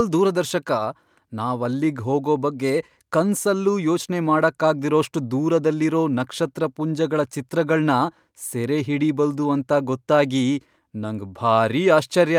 ದೂರದರ್ಶಕ ನಾವಲ್ಲಿಗ್ ಹೋಗೋ ಬಗ್ಗೆ ಕನ್ಸಲ್ಲೂ ಯೋಚ್ನೆ ಮಾಡಕ್ಕಾಗ್ದಿರೋಷ್ಟ್ ದೂರದಲ್ಲಿರೋ ನಕ್ಷತ್ರಪುಂಜಗಳ ಚಿತ್ರಗಳ್ನ ಸೆರೆಹಿಡೀಬಲ್ದು ಅಂತ ಗೊತ್ತಾಗಿ ನಂಗ್ ಭಾರೀ ಆಶ್ಚರ್ಯ